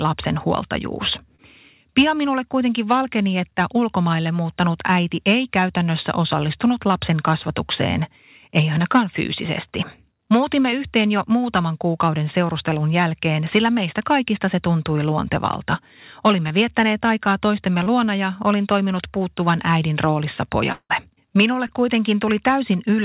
lapsen huoltajuus. Pian minulle kuitenkin valkeni, että ulkomaille muuttanut äiti ei käytännössä osallistunut lapsen kasvatukseen, ei ainakaan fyysisesti. Muutimme yhteen jo muutaman kuukauden seurustelun jälkeen, sillä meistä kaikista se tuntui luontevalta. Olimme viettäneet aikaa toistemme luona ja olin toiminut puuttuvan äidin roolissa pojalle. Minulle kuitenkin tuli täysin